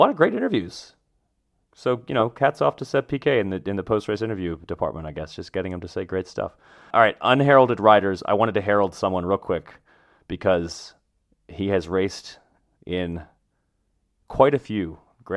lot of great interviews so you know, cats off to Seb Piquet in the in the post race interview department, I guess, just getting him to say great stuff. All right, unheralded riders. I wanted to herald someone real quick because he has raced in quite a few